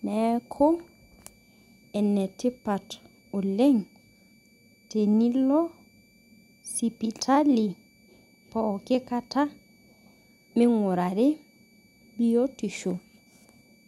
neeku ene tipat oleng' tenilo sipitali pookin kata mingurari biotisho